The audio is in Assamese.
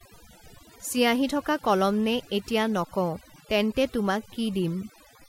চিয়াঁহী থকা কলম নে এতিয়া নকওঁ তেন্তে তোমাক কি দিম